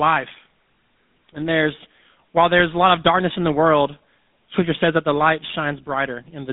life? And there's, while there's a lot of darkness in the world, Scripture says that the light shines brighter in the